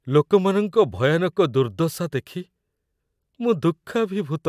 ଲୋକମାନଙ୍କ ଭୟାନକ ଦୁର୍ଦ୍ଦଶା ଦେଖି ମୁଁ ଦୁଃଖାଭିଭୂତ